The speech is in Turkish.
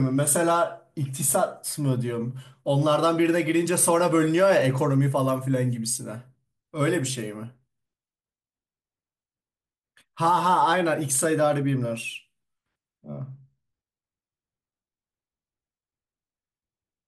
mi? Mesela iktisat mı diyorum? Onlardan birine girince sonra bölünüyor ya ekonomi falan filan gibisine. Öyle bir şey mi? Ha ha aynen İktisat İdari Bilimler. Ha.